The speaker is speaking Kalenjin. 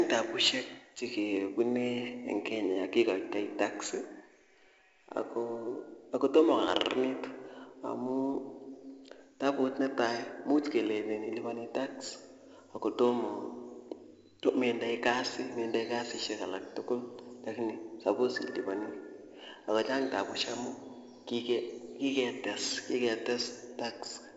tabushek chekebune en Kenya kikoitoi tax ako tomo ko karanit amun tabut netai imuch kelenji iliponi tax akotomo indoi kasi metindoi kasi alak tukul lakini suppose ako chang tabushek amun kiketes kiketes tax